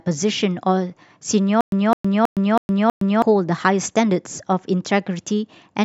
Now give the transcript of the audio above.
position or seniority uphold the highest standards of integrity and